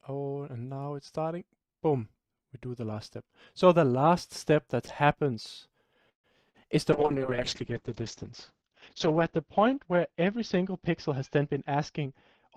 Oh, and now it's starting. Boom, we do the last step. So the last step that happens is the one where we actually get the distance. So at the point where every single pixel has then been asking